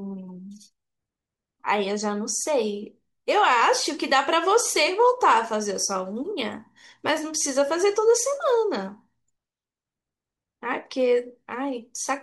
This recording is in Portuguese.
aí eu já não sei. Eu acho que dá pra você voltar a fazer a sua unha, mas não precisa fazer toda semana. Ai, porque, ai, saco